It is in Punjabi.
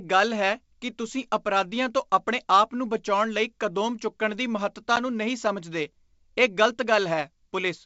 ਗੱਲ ਹੈ ਕੀ ਤੁਸੀਂ ਅਪਰਾਧੀਆਂ ਤੋਂ ਆਪਣੇ ਆਪ ਨੂੰ ਬਚਾਉਣ ਲਈ ਕਦੋਂਮ ਚੁੱਕਣ ਦੀ ਮਹੱਤਤਾ ਨੂੰ ਨਹੀਂ ਸਮਝਦੇ , ਇਹ ਗ਼ਲਤ ਗੱਲ ਹੈ ਪੁਲਿਸ